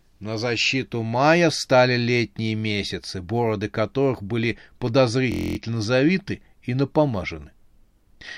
На защиту мая стали летние месяцы, бороды которых были подозрительно завиты и напомажены.